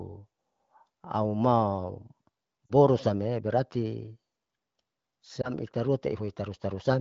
auma boros ambararti siam itarua loiheu tarus